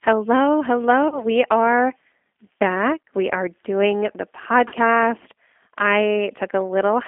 Hello, hello. We are back. We are doing the podcast. I took a little